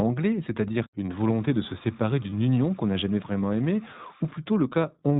anglais, c'est-à-dire une volonté de se séparer d'une union qu'on n'a jamais vraiment aimée, ou plutôt le cas